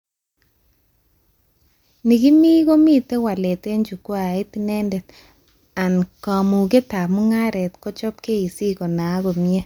Ni kimii komitee walet eng chukwait inendet and kamugetab mugaret kochob KEC konayak komie